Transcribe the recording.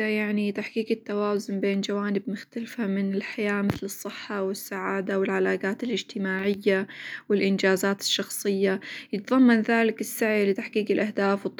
يعني تحقيق التوازن بين جوانب مختلفة من الحياة مثل: الصحة، والسعادة، والعلاقات الإجتماعية، والإنجازات الشخصية، يتظمن ذلك السعي لتحقيق الأهداف،